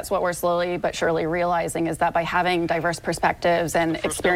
what we're slowly but surely realizing is that by having diverse perspectives and